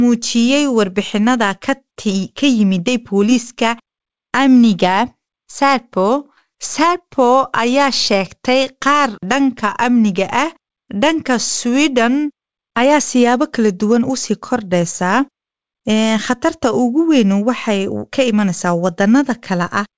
muujiyey warbixinada ka yimiday booliiska amniga sarpo sarpo ayaa sheegtay qaar dhanka amniga ah dhanka swiden ayaa siyaabo kala duwan u sii kordhaysaa khatarta ugu weyn waxay ka imanaysaa wadanada kale ah